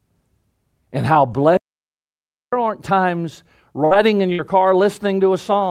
and how blessed there aren't times riding in your car listening to a song